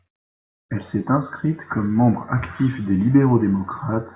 Elle s'est inscrite comme membre actif des Libéraux-démocrates